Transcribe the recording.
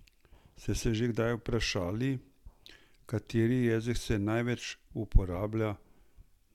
Ste se že kdaj vprašali, kateri jezik se največ uporablja